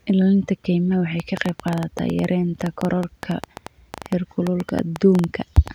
Ilaalinta kaymaha waxay ka qaybqaadataa yareynta kororka heerkulka adduunka.